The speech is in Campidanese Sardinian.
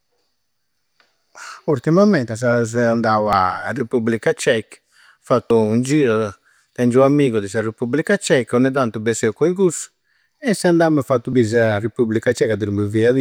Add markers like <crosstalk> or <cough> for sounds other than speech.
Urtimammente se. Seu andau a <hesitation> a Reppubblica Cieca, fattu un giru. Tengiu u ammigu de saReppubblica Cieca, ogna tantu besseu cui cussu. E seu andau a mi a fattu bi sa Repubblica Cieca de innui bivia